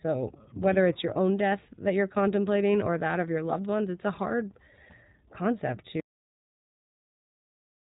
so whether it's your own death that you're contemplating or that of your loved ones it's a hard concept to